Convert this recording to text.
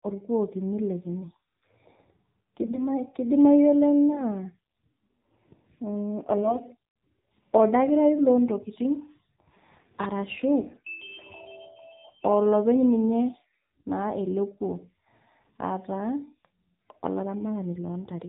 orkuo kini lekine. Kidimayu ele naa oldakitari lontokiting, arashu olopeny ninye naa ele kuo. Ataa, olaramatani lontare.